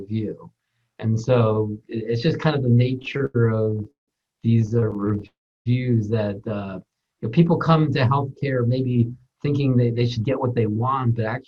review. And so it's just kind of the nature of these uh, reviews that uh, people come to healthcare maybe thinking that they should get what they want, but